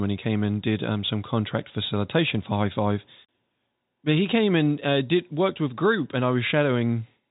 when he came and did um, some contract facilitation for High Five but he came and uh, did worked with group, and I was shadowing